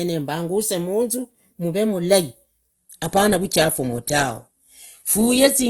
yeyo mbunguse munzu muvee mulai apana vichafu mu tawe faye